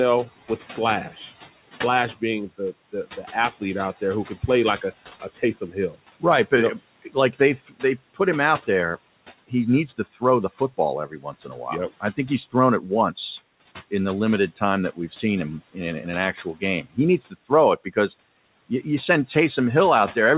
personnel with slash. Slash being the the the athlete out there who can play like a a Taysom Hill. Right, but you know? like they th- they put him out there. He needs to throw the football every once in a while. Yep. I think he's thrown it once in the limited time that we've seen him in, in, in an actual game. He needs to throw it because you, you send Taysom Hill out there.